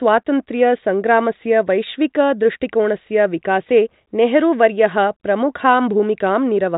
स्वातन्त्र्य सङ्ग्रामस्य वैश्विक दृष्टिकोणस्य विकासे नेहरू वर्यः प्रमुखां भूमिकां निरवहत्।